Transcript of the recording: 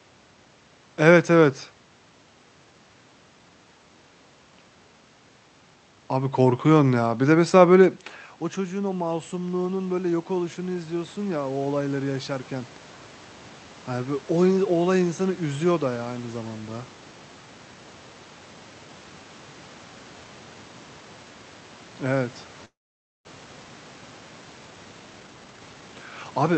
Evet evet. Abi korkuyorsun ya. Bir de mesela böyle o çocuğun o masumluğunun böyle yok oluşunu izliyorsun ya o olayları yaşarken. Abi o, in- o olay insanı üzüyor da ya aynı zamanda. Evet. Abi